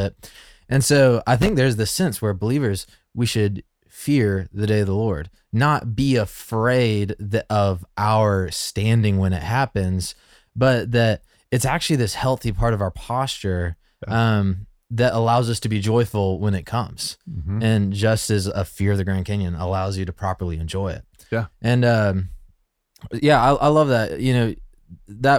it. And so I think there's this sense where believers we should fear the day of the Lord, not be afraid of our standing when it happens, but that it's actually this healthy part of our posture um, that allows us to be joyful when it comes. Mm-hmm. And just as a fear of the Grand Canyon allows you to properly enjoy it. Yeah. And um, yeah, I, I, love that. You know, that